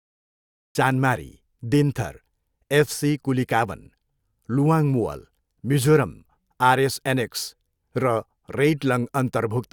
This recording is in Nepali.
Chanmari, Dinthar, FC Kulikawn, Luangmual, Mizoram, RS annexe र रेइटलङ अन्तर्भुक्त